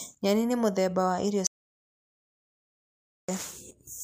Nyeni nĩ mũthemba wa irio